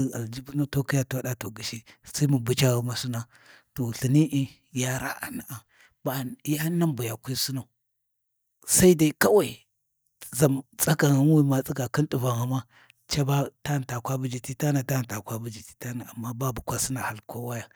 to lthin ya ranana’a ba yani nan bu hi kwi Sinau Sai dai kawai wi ma tsiga khin t’iVanghuma caba tani ta kwa bujiti ta tani takwa buji ti tana amma babu kwa Sina hal kowaya.